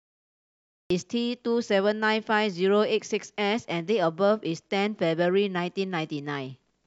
is T two seven nine five zero eight six S and date of birth is ten February nineteen ninety nine